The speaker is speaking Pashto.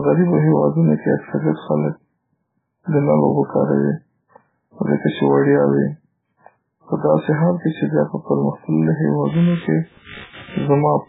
غریبو هیوادونو کې اکثریت خلک دنل اوبه کاروي ځکه چې وړیا وي په داسی حال کې چې بیا په پرمخ تللي هیوادنو کې زما په